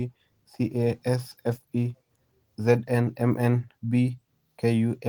Ca, S, Fe, Zn, Mn, B, Ku,